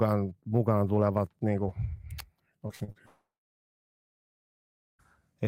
mukaan, mukana tulevat niinku, onko niinku